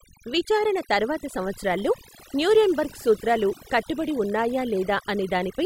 విచారణ తర్వాత సంవత్సరాల్లో న్యూరేమ్బెర్గ్ సూత్రాలు కట్టుబడి ఉన్నాయా లేదా అనే దానిపై